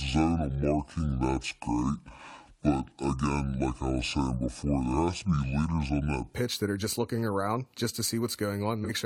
zonal marking, that's great. But again, like I was saying before, there has to be leaders on that pitch that are just looking around just to see what's going on, make sure